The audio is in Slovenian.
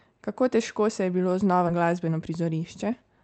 Kako težko se je bilo znova glasbeno prizorišče?